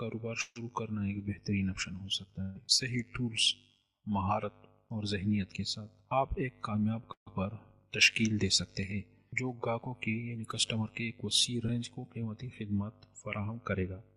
कारोबार शुरू करना एक बेहतरीन ऑप्शन हो सकता है सही टूल्स महारत और जहनीत के साथ आप एक कामयाब कारोबार तश्कील दे सकते हैं जो ग्राहकों के यानी कस्टमर के एक वसी रेंज को कीमती खदमात फराहम करेगा